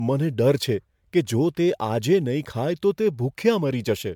મને ડર છે કે જો તે આજે નહીં ખાય તો તે ભૂખ્યા મરી જશે.